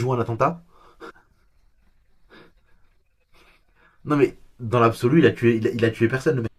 un attentat. Non, mais dans l'absolu, il, a tué- il, a- il a tué personne, le